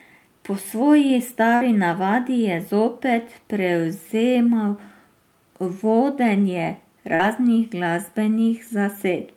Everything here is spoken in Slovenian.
Po svoji stari navadi je zopet prevzemal vodenje raznih glasbenih zasedb.